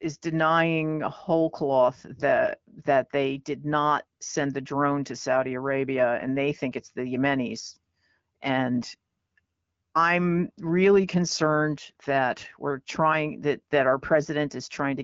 is denying whole cloth that that they did not send the drone to Saudi Arabia and they think it's the Yemenis. And I'm really concerned that we're trying that that our president is trying to